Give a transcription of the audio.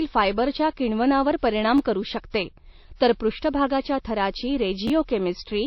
फायबरच्या किण्वनावर परिणाम करू शकते तर पृष्ठभागाच्या थराची रेजिओकेमिस्ट्री